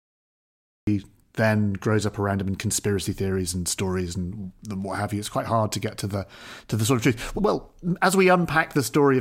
then grows up around him in conspiracy theories and stories and, what have you. It's quite hard to get to the to the sort of truth. Well, as we unpack the story